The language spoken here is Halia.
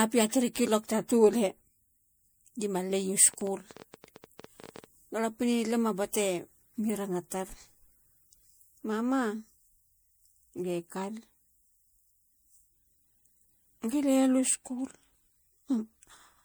piya 3 kilok tara tolehe. li maleyiyu school. galapien i lama batemi rangatar. mama. ge kal. ge lelulu school. mm.